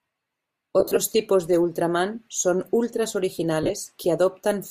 Otros tipos de Ultraman son Ultras originales, que adoptan